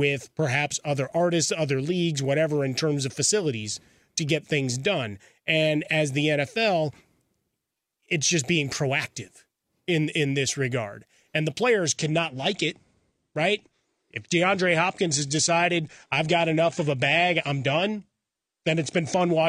with perhaps other artists, other leagues, whatever, in terms of facilities to get things done. And as the NFL, it's just being proactive in, in this regard. And the players cannot like it, right? If DeAndre Hopkins has decided, I've got enough of a bag, I'm done, then it's been fun watching